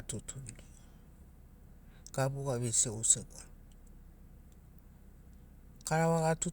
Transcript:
gatutuni gabu gavei segusegu ani. Karava gatutu